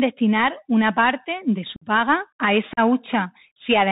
destinar una parte de su paga a esa hucha. Si además